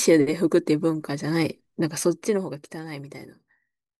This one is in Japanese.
シュで拭くっていう文化じゃない。なんかそっちの方が汚いみたいな